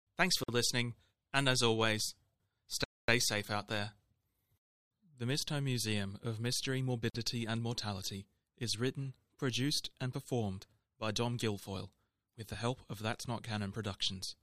Thanks for listening, and as always, stay safe out there. The Mistholme Museum of Mystery, Morbidity, and Mortality is written, produced, and performed by Dom Guilfoyle with the help of That's Not Canon Productions.